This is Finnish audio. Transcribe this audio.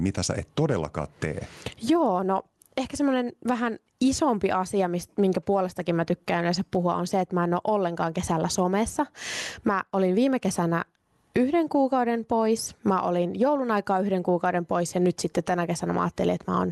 mitä sä et todellakaan tee? Joo, no ehkä semmoinen vähän isompi asia, mistä minkä puolestakin mä tykkään yleensä puhua, on se, että mä en ole ollenkaan kesällä somessa. Mä olin viime kesänä yhden kuukauden pois. Mä olin joulun aikaa yhden kuukauden pois ja nyt sitten tänä kesänä mä ajattelin, että mä oon